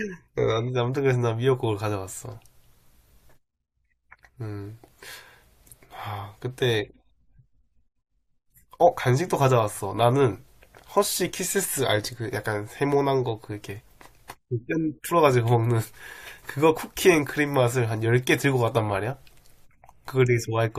어, 아무튼 아무튼 그래서 난 미역국을 가져왔어. 음. 아 그때 어 간식도 가져왔어. 나는 허쉬 키세스 알지? 그 약간 세모난 거 그게 뼈 풀어가지고 먹는 그거 쿠키앤 크림 맛을 한 10개 들고 갔단 말이야. 그걸 되게 좋아했거든.